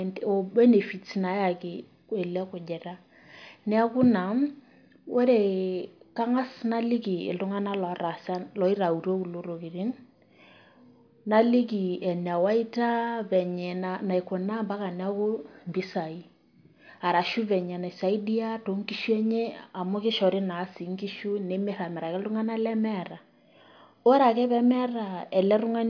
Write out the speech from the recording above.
maende o benefits nayaki ele kujita. Neeku ina mm kang'as naliki iltung'anak lotaasa loitautuo kulo tokitin, naliki ene waita venye naikuna mpaka neeku mpisai arashu venye naisaidia too nkishu enye amu kishori naa sii nkishu, nimir amiraki iltung'anak lemeeta. Ore ake pee meeta ele tung'ani